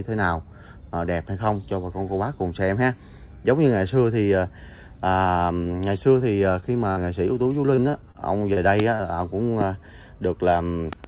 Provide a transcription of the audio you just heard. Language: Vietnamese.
thế nào à, đẹp hay không cho bà con cô bác cùng xem ha giống như ngày xưa thì ờ, à, ngày xưa thì ờ, khi mà nghệ sĩ ưu tú Vũ Linh á ông về đây á cũng ờ, được làm